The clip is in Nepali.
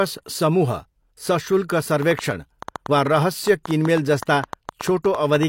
समूह, सशुल्क सर्वेक्षण वा रहस्य किनमेल जस्ता छोटो अवधिका